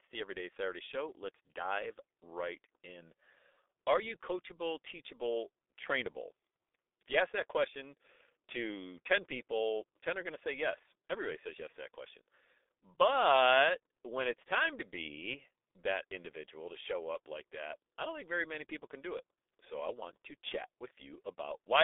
the Everyday Saturday Show. Let's dive right in. Are you coachable, teachable, trainable? If you ask that question to 10 people, 10 are going to say yes. Everybody says yes to that question. But when it's time to be that individual to show up like that, I don't think very many people can do it. So I want to chat with you about why